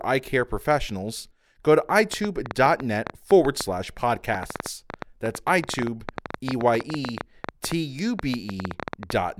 eye care professionals, go to eyetube.net forward slash podcasts. That's Eyetube, E-Y-E-T-U-B-E dot